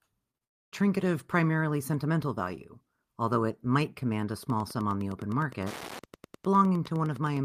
trinket of primarily sentimental value, although it might command a small sum on the open market, belonging to one of my employers.